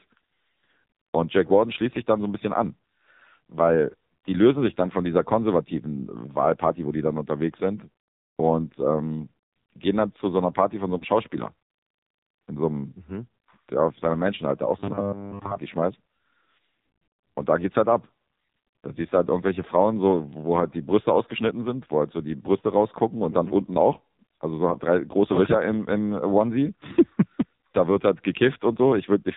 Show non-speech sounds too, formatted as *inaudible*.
Und Jack Warden schließt sich dann so ein bisschen an, weil die lösen sich dann von dieser konservativen Wahlparty, wo die dann unterwegs sind und ähm, gehen dann zu so einer Party von so Schauspieler. In so einem, mhm. der auf seiner Menschenalter auch so eine, so eine Party schmeißt. Und da geht's halt ab. Da siehst du halt irgendwelche Frauen, so, wo halt die Brüste ausgeschnitten sind, wo halt so die Brüste rausgucken und mhm. dann unten auch. Also so drei große okay. Löcher im, im Onesie. *laughs* da wird halt gekifft und so. Ich würde ich